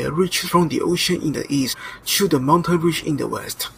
reaches from the ocean in the East to the mountain ridge in the West.